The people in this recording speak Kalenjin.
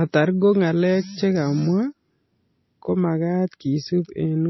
Ndatar ko ng'alek che kamwa ko magat kesup eng'